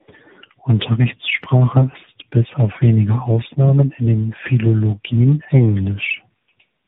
Unterrichtssprache ist bis auf wenige Ausnahmen in den Philologien Englisch.